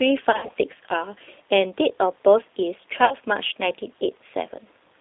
three five six R and Date of birth IS twelve March ninety eight seven